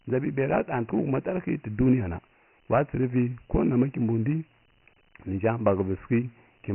nʒa ɓiɓai ra ɗantikhi huma tdar rihə ti duniyan ulatsirivi konama kimbundui ninja bahəvi səkhə kimbi